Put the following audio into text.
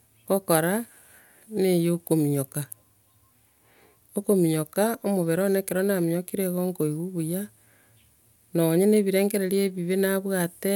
Ngokora, buna eiyokominyoka, okominyoka, omobere one ekero naminyokire nigo nkoigwa buya, nonye ne ebirengererio ebibe nabwate,